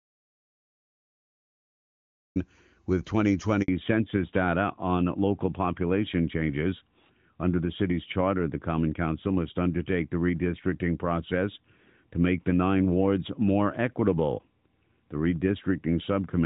redraw with 2020 census data on local population changes. Under the city's charter, the Common Council must undertake the redistricting process to make the nine wards more equitable. The redistricting subcommittee